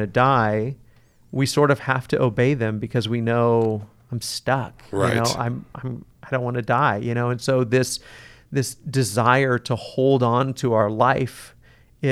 to die, we sort of have to obey them because we know I'm stuck. Right. You know, I'm, I'm, I don't want to die, you know. And so this this desire to hold on to our life